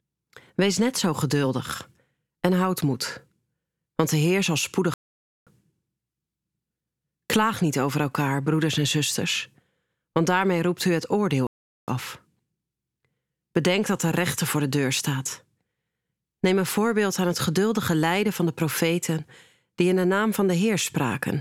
Wees net zo geduldig en houd moed, want de Heer zal spoedig Klaag niet over elkaar, broeders en zusters, want daarmee roept u het oordeel af. Bedenk dat de rechter voor de deur staat. Neem een voorbeeld aan het geduldige lijden van de profeten die in de naam van de Heer spraken.